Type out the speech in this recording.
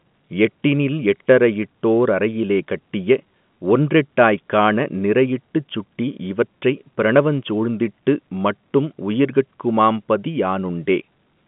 எட்டினில் எட்டறை யிட்டோ ரறையிலே கட்டிய ஒன்றெட்டாய்க் காண நிறையிட்டுச் சுட்டி இவற்றைப் பிரணவஞ் சூழ்ந்திட்டு மட்டும் உயிர்கட் குமாபதி யானுண்டே.